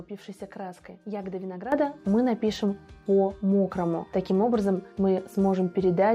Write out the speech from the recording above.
облупившейся краской. Ягоды винограда мы напишем по-мокрому. Таким образом мы сможем передать